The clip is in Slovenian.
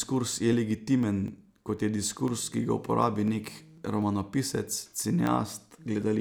diskurz je legitimen, kot je diskurz, ki ga uporabi neki romanopisec, cineast,